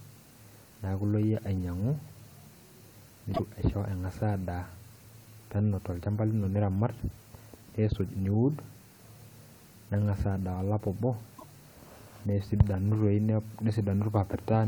niaku ilo iyie ainyiang'u aisho eng'as adaa peno tolchamba lino niramat nisuj niud neng'as adaa olapa obo nesidanu toi nesidanu orpapita